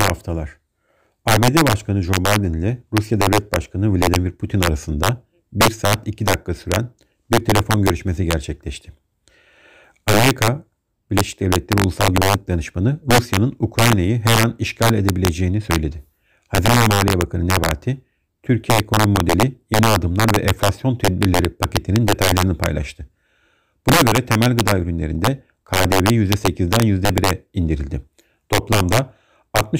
haftalar. ABD Başkanı Joe Biden ile Rusya Devlet Başkanı Vladimir Putin arasında 1 saat 2 dakika süren bir telefon görüşmesi gerçekleşti. Amerika Birleşik Devletleri Ulusal Güvenlik Danışmanı Rusya'nın Ukrayna'yı her an işgal edebileceğini söyledi. Hazine ve Maliye Bakanı Nebati, Türkiye ekonomi modeli, yeni adımlar ve enflasyon tedbirleri paketinin detaylarını paylaştı. Buna göre temel gıda ürünlerinde KDV %8'den %1'e indirildi. Toplamda 60